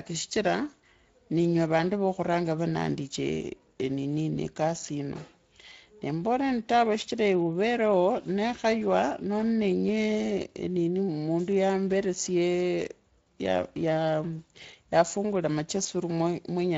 shichira ninywe avoneluo khuronga vonandiche ekasi yino neemberesyee yaiya fungule machesi ori mwenyela